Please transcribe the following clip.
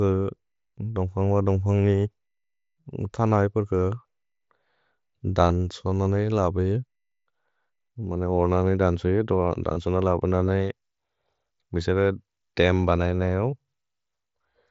ब दोन्ग्फन्ग्नि थनएउ पर्क। दन्सो न नए लब ए, बिसेर दन्सो न लब नए। भिसेर दएम् बनए नएऔ।